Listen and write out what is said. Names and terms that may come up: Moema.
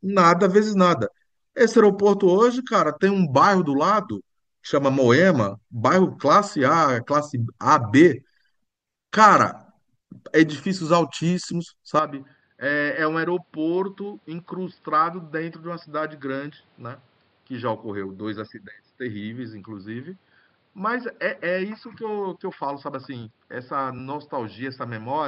Nada, vezes nada. Esse aeroporto hoje, cara, tem um bairro do lado, chama Moema, bairro classe A, classe A B Cara, edifícios altíssimos, sabe? É, é um aeroporto incrustado dentro de uma cidade grande, né? Que já ocorreu dois acidentes terríveis, inclusive. Mas é, é isso que eu, que eu falo, sabe assim, essa nostalgia, essa memória